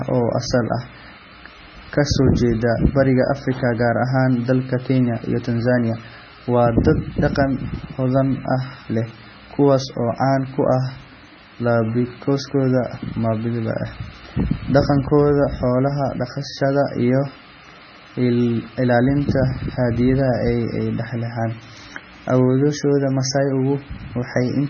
oo asal ahaan ka soo jeeda bariga Afrika, gaar ahaan dalalka Kenya iyo Tanzania. Waa dad dhaqan hodan ah leh, kuwaas oo caan ku ah labiskooda midabada leh, dhaqankooda xoolo-dhaqashada, iyo ilaalinta hiddaha ay ka dhaxleen awoowayaashood. Masaai-gu waxay inta